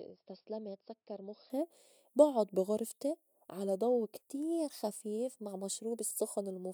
استسلمت سكّر مُخّي بعُّد بي غرفتي على ضو كتير خفيف مع مشروب السّخُن